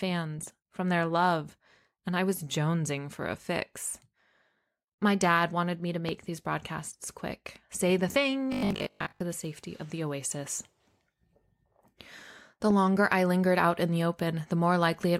fans, from their love, and I was jonesing for a fix. My dad wanted me to make these broadcasts quick, say the thing, and get back to the safety of the oasis. The longer I lingered out in the open, the more likely it